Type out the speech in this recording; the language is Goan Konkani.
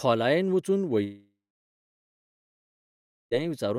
खोलायेन वचून कितेंय विचारूं